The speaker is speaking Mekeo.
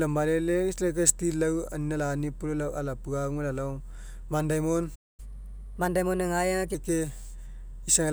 lamalele ke isa still lau anina lani puo mo alapuafuga lau lalao mt. Diamond, mt. Diamond gae aga ke isa gae